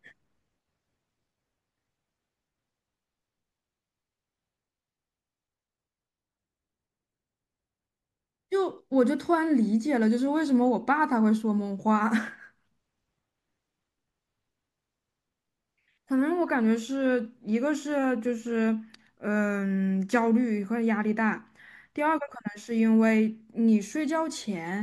就我就突然理解了，就是为什么我爸他会说梦话。可能我感觉是一个是就是嗯焦虑和压力大，第二个可能是因为你睡觉前